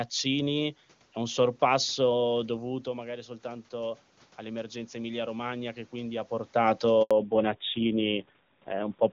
Bonaccini, è un sorpasso dovuto magari soltanto all'emergenza Emilia-Romagna che quindi ha portato Bonaccini eh, un po'